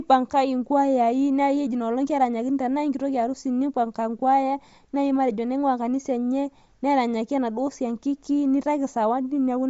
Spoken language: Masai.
nipankae, inkwayayi nipankae inoolong' tenaa kitoki arusi ,nipanga kwaya, ore inanguaa kanisa enye neranyakiini enaduoo siankiki, nitayu sawadi, neeki